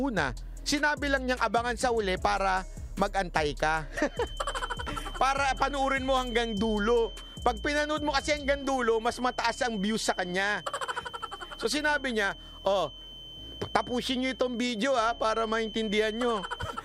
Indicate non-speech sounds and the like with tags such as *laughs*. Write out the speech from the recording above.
una. Sinabi lang niyang abangan sa huli para magantay ka. *laughs* para panuurin mo hanggang dulo. Pag pinanood mo kasi hanggang dulo, mas mataas ang views sa kanya. So sinabi niya, oh, tapusin niyo itong video ha para maintindihan niyo.